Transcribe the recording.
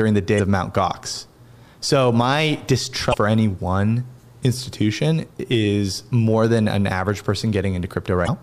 during the days of Mount Gox. So my distrust for any one institution is more than an average person getting into crypto right now.